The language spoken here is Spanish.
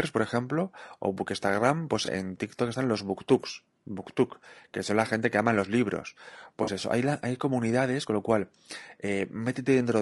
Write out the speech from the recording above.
por ejemplo, o bookstagram, pues en TikTok están los BookTuks. BookTok, que son la gente que ama los libros. Pues eso, hay, hay comunidades, con lo cual, eh, métete dentro